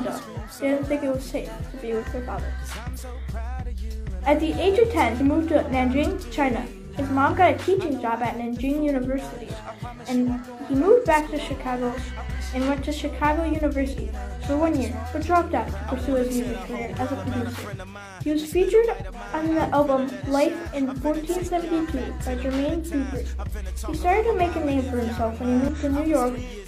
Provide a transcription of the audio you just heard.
didn't think it was safe to be with her father. At the age of 10, he moved to Nanjing, China. His mom got a teaching job at Nanjing University, and he moved back to Chicago and went to Chicago University for one year, but dropped out to pursue his music career as a producer. He was featured on the album Life in 1472 by Jermaine Dupri. He started to make a name for himself when he moved to New York